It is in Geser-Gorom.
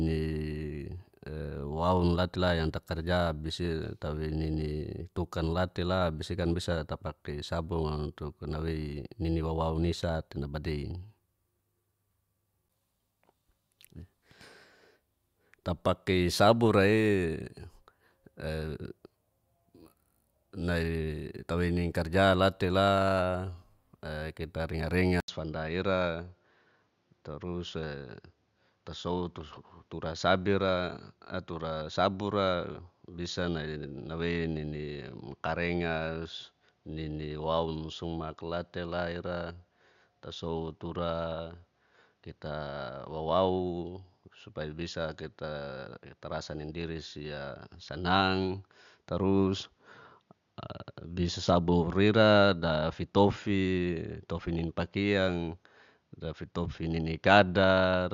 waun lattela yang takarja abis i tawei nini tukan latela abis i'kan bisa tapaki sabunga untuk nawei nini wawun isate nabadei tapaki sabur'i nai tei ninkarja latela kita rengarengar fanda tela ira tarus tasou tura sabur'a bisa nai nawei nini makarengas nini waun sumak latela ira tasou tur tita wawau supai bisa kita tarasa nin diri si'a sanang tarus di sasabur ira dafitofi nin pakiang tafitofi nini kadar.